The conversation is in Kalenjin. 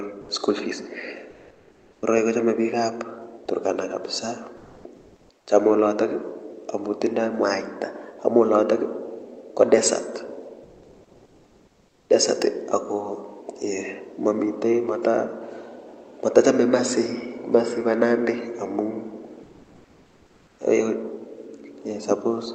school fees koroi kochame bikab turkana kabisa chome olotok amu tindoi mwaita amu olotok ko desert ako mata chome kimasi masi bo nandi amu